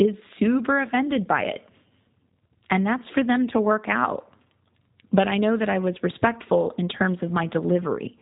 is super offended by it. And that's for them to work out. But I know that I was respectful in terms of my delivery,